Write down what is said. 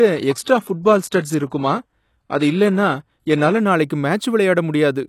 Extra football studs இருக்குமா? அது இல்லேனா என்னால நாளைக்கு மேட்ச் விளையாட முடியாது.